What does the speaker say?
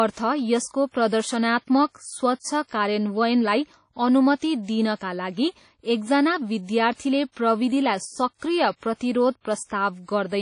अर्थ यसको प्रदर्शनात्मक, स्वच्छ कार्यान्वयनलाई अनुमति दिनाका लागि, एकजना विद्यार्थीले प्रविधिलाई सक्रिय प्रतिरोध प्रस्ताव गर्दैन।